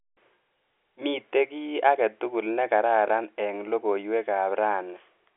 Miite kiiy akatukul nekararan eng logoiwekap rani.